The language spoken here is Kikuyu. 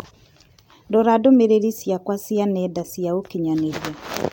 Rora ndũmĩrĩri ciakwa cia nenda cia ũkĩnyaniria